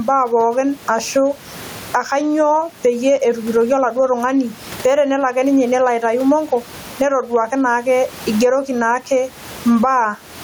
tenelo ake nejuti oladuo